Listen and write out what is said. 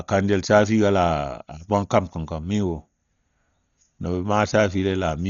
kanjəl safingo laa a bwangkam kənkɔ miyo nəbɔ maa safile laa